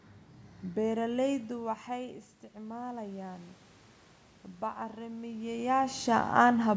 Beeraleydu waxay isticmaalayaan bacrimiyeyaasha aan